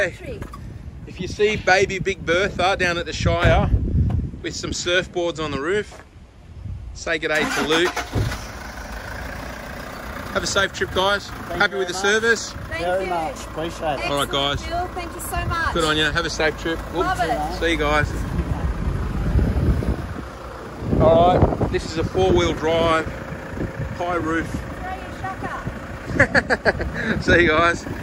if you see baby Big Bertha down at the Shire with some surfboards on the roof, say good day to Luke. Have a safe trip, guys. Thank Happy with the much. service. Thank very you. much. Appreciate it. Excellent, All right, guys. Bill. Thank you so much. Good on you. Have a safe trip. Love it. See you guys. All right. This is a four-wheel drive, high roof See guys,